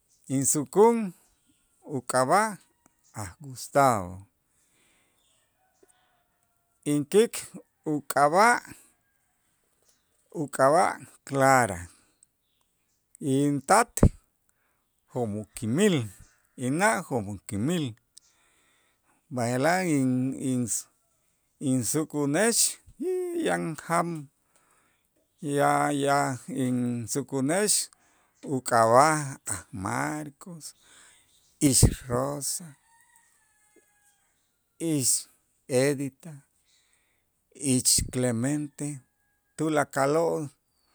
insukun uk'ab'a' Aj Gustavo, inkik uk'ab'a' uk'ab'a' Clara, intat jo'mu kimil, inna' jo'mu kimil, b'ajelaj in- insu insukunex yan jaab' ya ya insukunex uk'ab'a' Aj Marcos, Ix Rosa, ix Edita, Ich Clemente tulakaloo'